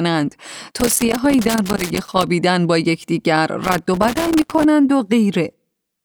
کنند، توصیه هایی درباره خوابیدن با یکدیگر رد و بدل می کنند و غیره.